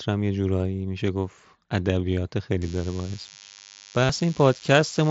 هم یه جورایی میشه گفت ادبیات خیلی داره باعث بحث این پادکستمون